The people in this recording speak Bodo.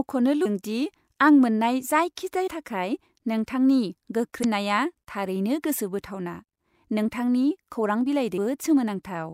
मख'नो लुबैदों दि आं मोन्नाय जायखिजाया थाखाय नोंथांनि गोख्रै फिननाया थारैनो गोसो बोथावना। नोंथांनि खौरां बिलाइ जोबोद सोमोनांथाव।